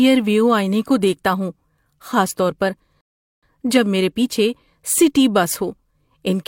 Rear view آئینے کو دیکھتا ہوں، خاص طور پر جب میرے پیچھے سٹی بس ہو۔ ان